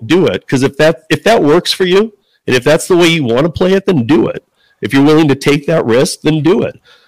do it because if that if that works for you and if that's the way you want to play it then do it. If you're willing to take that risk then do it.